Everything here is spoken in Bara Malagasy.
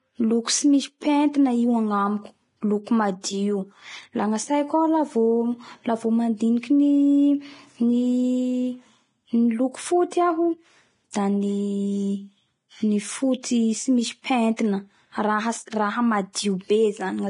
loko tsy lisy petina io agnamiko loko madio la gnatsaiko ao la vo mandiniky ny ny loko foty aho ooo da ny ny foty tsy misy paintina raha madio be zany